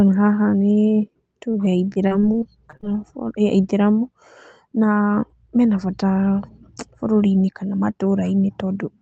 haha nĩ tuge aithĩramu, aithĩramu, na mena bata bũrũri-inĩ kana matũũra-inĩ tondũ,